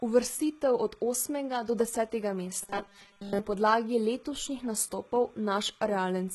Uvrstitev od osmega do desetega mesta je na podlagi letošnjih nastopov naš realen